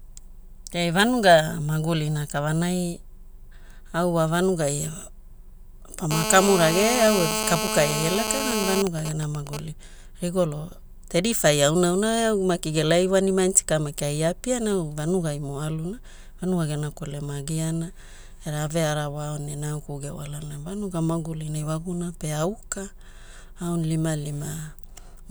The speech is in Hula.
Ne vanuga magulina kavanai, au wa vanugai pama kwamurage e au e kapu ka'ai ai alakana na vanuga gena maguli rigolo tedifai auna'auna e au maki gelai wani manti ka maki ai a'apiana au vanugaimo a'aluna, vanuga gena kolemana agia'ana era ave arawao ne nauku gewalana. Vanuga magulina ewaguna pe auka, aunilimalima